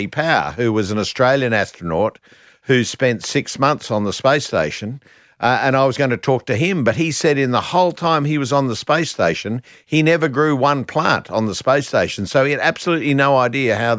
Power, who was an Australian astronaut who spent six months on the space station. Uh, and I was going to talk to him, but he said in the whole time he was on the space station, he never grew one plant on the space station. So he had absolutely no idea how